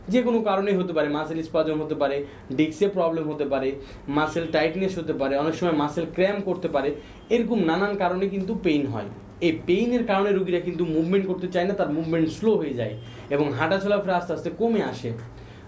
যে কোনো কারণেই হতে পারে মাসেল স্পাজম হতে পারে ডিক্সে প্রবলেম হতে পারে মাসেল টাইটনেস হতে পারে অনেক সময় মাসেল ক্র্যাম করতে পারে এরকম নানান কারণে কিন্তু পেইন হয় এই পেইনের কারণে রুগীরা কিন্তু মুভমেন্ট করতে চায় না তার মুভমেন্ট স্লো হয়ে যায় এবং হাঁটা চলাফেরা আস্তে আস্তে কমে আসে